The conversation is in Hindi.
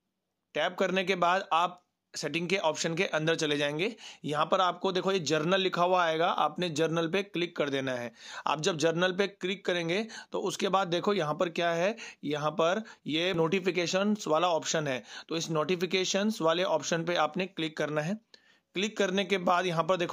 टैप करने के बाद आप सेटिंग के ऑप्शन के अंदर चले जाएंगे यहाँ पर आपको देखो ये जर्नल लिखा हुआ आएगा आपने जर्नल पे क्लिक कर देना है आप जब जर्नल पे क्लिक करेंगे तो उसके बाद देखो यहाँ पर क्या है यहाँ पर ये नोटिफिकेशंस वाला ऑप्शन है तो इस नोटिफिकेशंस वाले ऑप्शन पे आपने क्लिक करना है क्लिक करने के बाद यहाँ पर देखो